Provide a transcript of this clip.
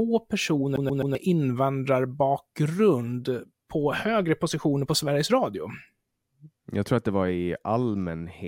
personer med invandrarbakgrund på högre positioner på Sveriges Radio. Jag tror att det var i allmänhet.